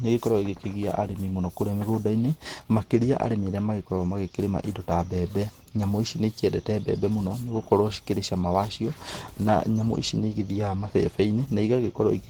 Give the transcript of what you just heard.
nĩigĩkoragwo igĩkĩgia arĩmi mũno kũrĩa mĩgũnda-inĩ, makĩria arĩmĩ arĩa magĩkoragwo magĩkĩrĩma indo ta mbembe. Nyamũ ici nĩikĩendete mbembe mũno, nĩgũkorwo cikĩrĩ cama wa cio, na nyamũ ici nĩ igĩthiaga mabebe-inĩ na igagĩkorwo